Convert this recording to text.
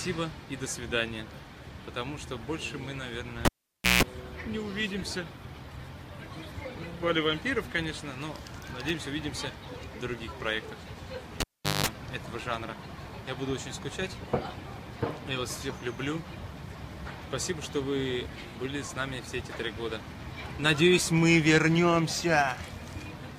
спасибо и до свидания. Потому что больше мы, наверное, не увидимся. Вали вампиров, конечно, но надеемся, увидимся в других проектах этого жанра. Я буду очень скучать. Я вас всех люблю. Спасибо, что вы были с нами все эти три года. Надеюсь, мы вернемся.